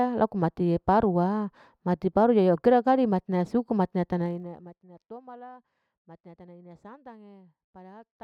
parua. mati parwa kira mati tana tona ya. mati tana ina santang'e padahal